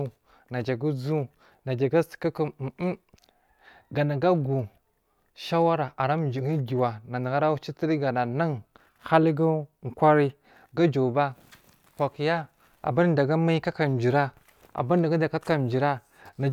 naja a ga uzu naja a asukuku um um kanaga a gu shawara a ra jiyi giwa nadan ara citini garanan haligu kwari ga jan ba kwakuya a baridagu ammai kaka jurira abari daguda kaka jiyira naja